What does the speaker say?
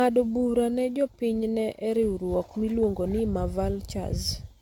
ng�ado bura ne jopinyne e riwruok miluongo ni maVultures.